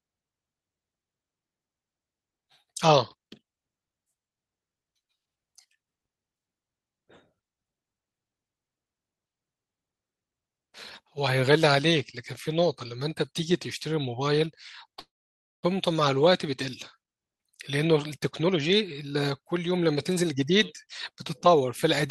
أه هو هيغلي عليك لكن في نقطة لما أنت بتيجي تشتري موبايل قيمته مع الوقت بتقل لانه التكنولوجي ال- كل يوم لما تنزل جديد بتتطور فالقديم